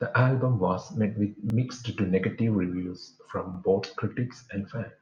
The album was met with mixed to negative reviews from both critics and fans.